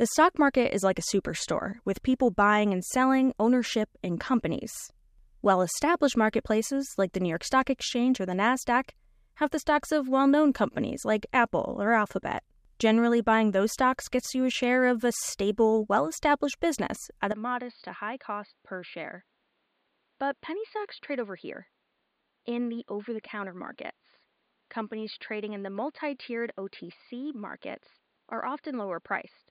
The stock market is like a superstore, with people buying and selling ownership in companies. Well established marketplaces, like the New York Stock Exchange or the NASDAQ, have the stocks of well known companies like Apple or Alphabet. Generally, buying those stocks gets you a share of a stable, well established business at a modest to high cost per share. But penny stocks trade over here, in the over the counter markets. Companies trading in the multi tiered OTC markets are often lower priced,